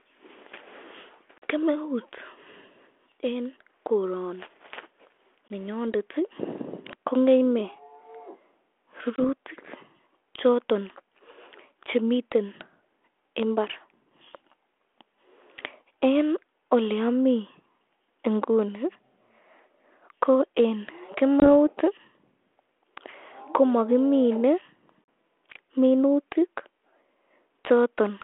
Kemeut eng koroninyondet kongeme rurutik choton chemiten imbar, eng olemami inguni, ko eng kemeut komakimine minutik choton